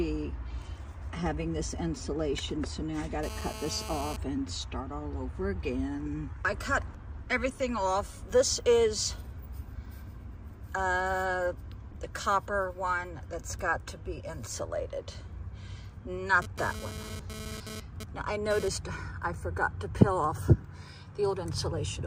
be having this insulation, so now I gotta cut this off and start all over again. I cut everything off. This is uh, the copper one that's got to be insulated, not that one. Now I noticed I forgot to peel off the old insulation